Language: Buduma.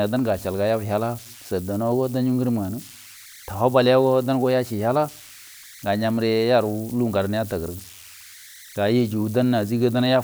acal ga, yau hela wo dan ngrim ngani tafabelewo yaci hala nga ngemuriga yaru lugu ngadan yitage dai yujugu ajik go dan